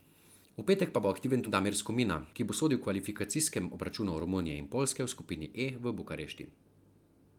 V petek pa bo aktiven Damir Skomina, ki bo sodil v kvalifikacijskem obračunu Romunije in Poljske v skupini E v Bukarešti.